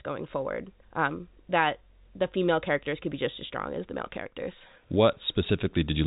going forward. Um, that the female characters could be just as strong as the male characters. What specifically did you